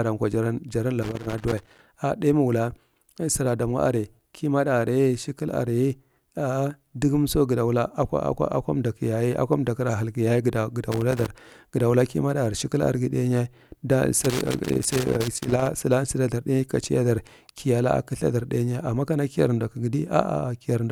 avankwa jaran, jaran labar aduwa. aɗai mgwula sara damwa are, kimaɗa are, mshikal are, a’a dagamso gadu wula akwa, akwa, akwa mdakura halkayaye sada wula gada wuladar, gadn wula kimaɗa are, mshikal are, shikal argi ɗaiuya, mdasar, sar sala, sala sadadar ɗainya kucedar. Kiyala nkathadar ɗainya. Amma kama kiyar mdalhugi, kiyar